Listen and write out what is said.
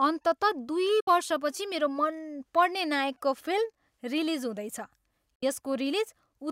अन्ततः दुई वर्षपछि मेरो मनपर्ने नायकको फिल्म रिलिज हुँदैछ, यसको रिलिज